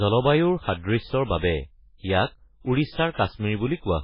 জলবায়ুৰ সাদৃশ্যৰ বাবে ইয়াক "উৰিষ্যাৰ কাশ্মীৰ" বুলি কোৱা